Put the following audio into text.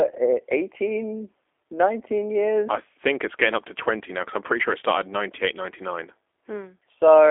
uh, 18, 19 years. I think it's getting up to 20 now because I'm pretty sure it started 98, 99. Hmm. So,